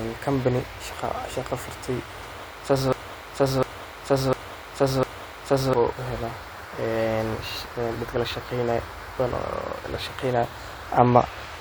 Company aya shaqa furte saas shaqo uheelan ee shaqadhan ama